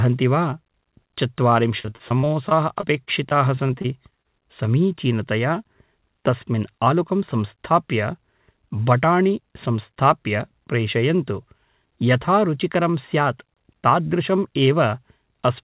अर्हन्ति वा चत्वारिंशत् समोसाः अपेक्षिताः सन्ति समीचीनतया तस्मिन् आलुकं संस्थाप्य बटाणि संस्थाप्य प्रेषयन्तु यथा रुचिकरं स्यात् तादृशम् एव